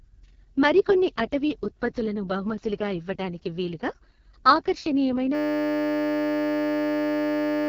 మరికొన్ని అటవీ ఉత్పత్తులను బహుమతులుగా ఇవ్వటానికి వీలుగా ఆకర్షణీయమైన